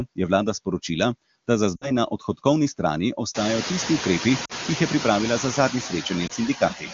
je vlada sporočila, da za na odhodkovni strani ostajajo tisti ukrepi, ki jih je pripravila za zadnje srečanje s sindikati.